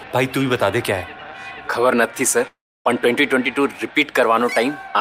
भाई तू ही बता दे क्या है खबर न थी सर पण 2022 रिपीट करवानो टाइम आ